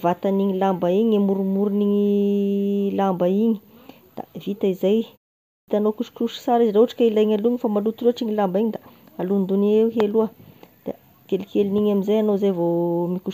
vatagn'igny lamba igny, gne moromorogn' igny lamba igny, da vita izay, vitanao kosokoso sara izy, raha ohatry ka ilaigny alogno fa maloto loatry igny lamba igny da alondony eky aloha, da kelikelign'igny amin'izay anao zay vao